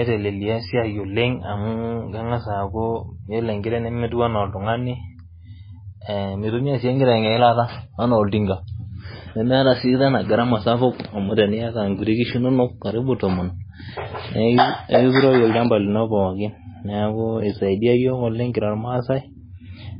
netelelia esiai oleng amu keng'as aaku yiolo enkiteng nemetiu enaa oltung'ani eh mitumia sii enkiteng eilata anaa oltinka nemeeta sii tena gharama sapuk amu teniyata inkuti kishu inonok karibu tomon neki nekituroki olchamba lino pookin neeku eisaidia iyiok oleng kira irmaasae